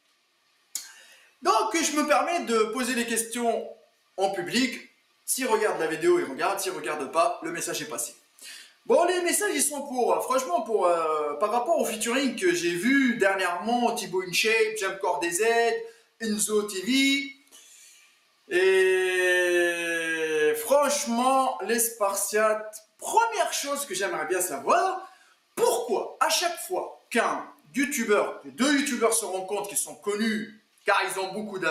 Donc, je me permets de poser les questions en public S'ils regardent la vidéo, regardent. regarde. ne regardent pas, le message est passé. Bon, les messages, ils sont pour, euh, franchement, pour, euh, par rapport au featuring que j'ai vu dernièrement, Thibaut InShape, Jump DZ, Enzo TV, et franchement, les Spartiates, première chose que j'aimerais bien savoir, pourquoi à chaque fois qu'un youtubeur, deux youtubeurs se rencontrent qui sont connus car ils ont beaucoup